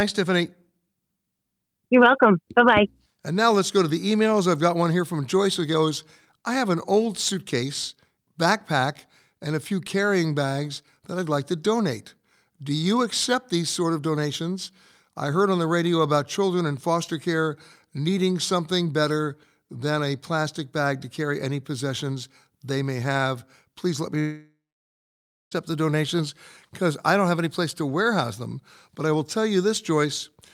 Tiffany. You're welcome. Bye bye. And now let's go to the emails. I've got one here from Joyce who goes, I have an old suitcase, backpack, and a few carrying bags that I'd like to donate. Do you accept these sort of donations? I heard on the radio about children in foster care needing something better than a plastic bag to carry any possessions they may have. Please let me accept the donations because I don't have any place to warehouse them. But I will tell you this, Joyce